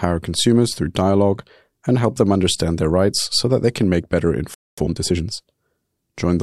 empower consumers through dialogue and help them understand their rights so that they can make better informed decisions. Join the